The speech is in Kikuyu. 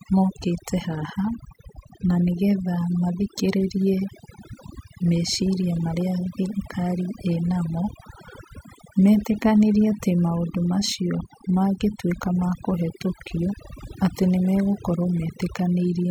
mũketĩ haha, na nĩgetha mathikerĩriĩ meciria marĩa thirikari ĩnamũ, metĩkanĩriĩ atĩ maũndũ macio magĩtuĩka makũhetũkio, atĩ nĩmegũkorwo metĩkanĩiriĩ